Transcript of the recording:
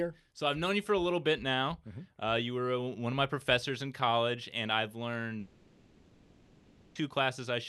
here. So I've known you for a little bit now. Mm-hmm. Uh, you were a, one of my professors in college, and I've learned two classes I